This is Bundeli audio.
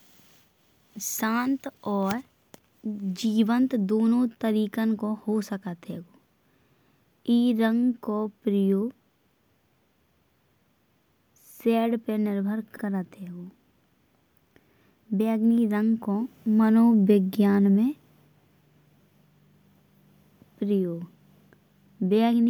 शांत और जीवंत दोनों तरीकन को हो सकत है। ई रंग को प्रयोग शेड पे निर्भर करत हैंगो। बैंगनी रंग को मानवविज्ञान में प्रयोग। बैंगनी